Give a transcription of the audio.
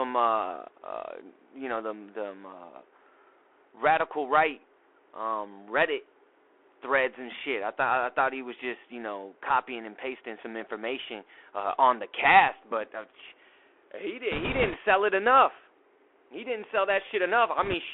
them, uh, uh, you know, them, them uh, radical right um, Reddit threads and shit. I thought I thought he was just you know copying and pasting some information uh, on the cast, but uh, he did he didn't sell it enough. He didn't sell that shit enough. I mean,